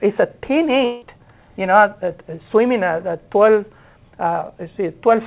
It's a 10.8. You know, swimming at, 12, uh, see, 12,